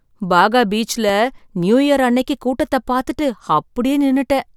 பாகா பீச்ல new year அன்னைக்கு கூட்டத்தை பார்த்துட்டு அப்படியே நின்னுட்டேன்!